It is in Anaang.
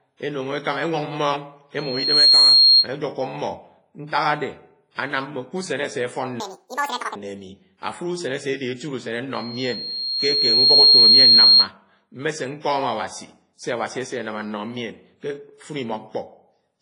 enúng ekama enwọng Nmóng emum idém ekámá ánye ájukó amo. Nták ade anám mo ku-úsén ase afón né ami ibaha usen atọhọ ke né ami. Afúló usén ase adé eti usen anno mien ke kéné ubọkutóm amu ánámá. Mmésé nkọm Awasi se Awasi ase anam ano mien ké afúri imọ ñkpọ